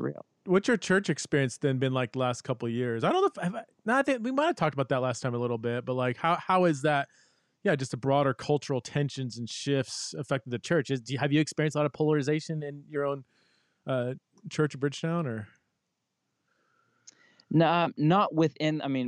real? What's your church experience then been like the last couple years? I don't know if I, no, I think we might have talked about that last time a little bit, but like how how is that? yeah, just the broader cultural tensions and shifts affected the church. Is, you, have you experienced a lot of polarization in your own uh, church of Bridgetown, or no, not within. I mean,